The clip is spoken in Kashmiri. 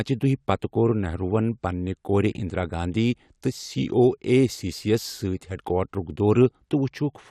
دوٚہۍ پتہٕ کوٚر نہرُوہن پنٛنہِ کورِ اِنٛدرا گانٛدھی تہٕ سی او اے اٮ۪سس سۭتۍ ہٮ۪ڈ کواٹرک دورٕ تہٕ وٕچِھکھ